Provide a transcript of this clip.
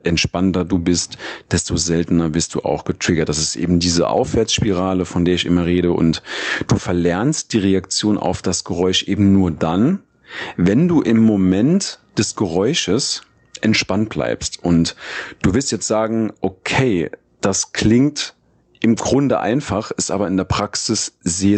entspannter du bist, desto seltener wirst du auch getriggert. Das ist eben diese Aufwärtsspirale, von der ich immer rede und du verlernst die Reaktion auf das Geräusch eben nur dann, wenn du im Moment des Geräusches entspannt bleibst. Und du wirst jetzt sagen, okay, das klingt im Grunde einfach, ist aber in der Praxis sehr,